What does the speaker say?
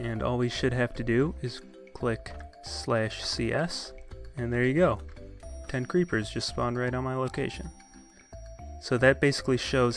And all we should have to do is click slash CS, and there you go. 10 creepers just spawned right on my location. So that basically shows